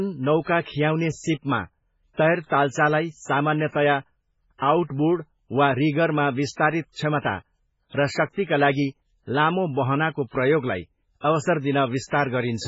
नौका खियाउने सिपमा, तैरताल्चालाई सामान्यतया आउटबोर्ड वा रिगरमा विस्तारित क्षमता र शक्तिका लागि लामो बहनाको प्रयोगलाई अवसर दिन विस्तार गरिन्छ।